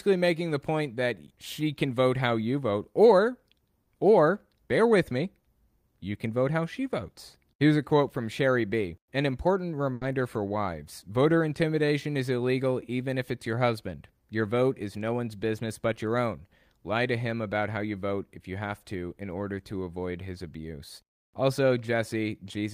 making the point that she can vote how you vote or or bear with me, you can vote how she votes. Here's a quote from Sherry B. An important reminder for wives. Voter intimidation is illegal even if it's your husband. Your vote is no one's business but your own. Lie to him about how you vote if you have to in order to avoid his abuse. Also, Jesse, Jesus